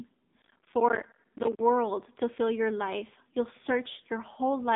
for the world to fill your life, you'll search your whole